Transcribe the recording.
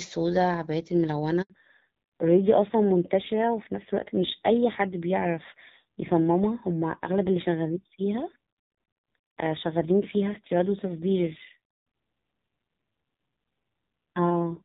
السوداء عبايات الملونة اوريدي اصلا منتشرة وفي نفس الوقت مش اي حد بيعرف يصممها هما اغلب اللي شغالين فيها آه شغالين فيها استيراد وتصدير اه